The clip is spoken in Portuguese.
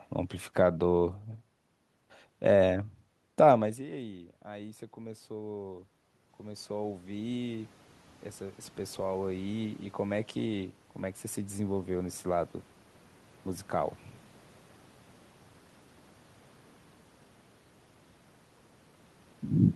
num amplificador. É, tá, mas e aí? Aí você começou, começou a ouvir essa- esse pessoal aí e como é que, como é que você se desenvolveu nesse lado musical?